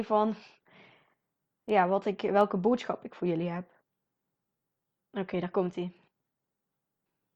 van ja, wat ik, welke boodschap ik voor jullie heb. Oké, daar komt hij.